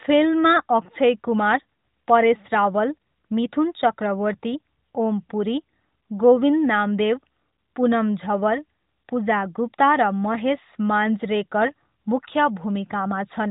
फिल्ममा अक्षय कुमार, परेस रावल, मिथुन चक्रवर्ती, ओम पुरी, गोविन्द नामदेव, पुनम झवर, पुजा गुप्ता र महेश मान्जरेकर मुख्य भूमिकामा छन्।